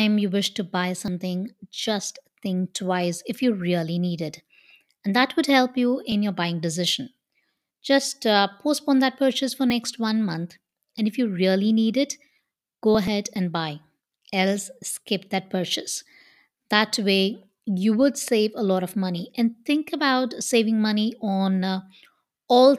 you wish to buy something, just think twice if you really need it. And that would help you in your buying decision. Just uh, postpone that purchase for next one month. And if you really need it, go ahead and buy. Else, skip that purchase. That way, you would save a lot of money. And think about saving money on uh, all